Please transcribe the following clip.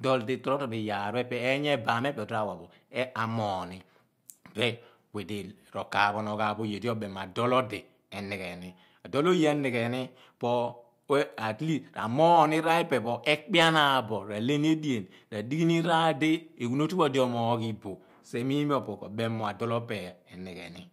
Do di tro bo iyaar pho epeh i ban mo epeh odira wha bro amooghani ro kaaph ghan oghaaph oye dia beem ma adool odi enighe ni adool oye eneghe pho kaa moogh ni raar phi pe pho ekpenaan bo ralee ni edean eghun otupho odi omoogh iboh mem mo opo pho ko mem mo a dool apeer enigheni.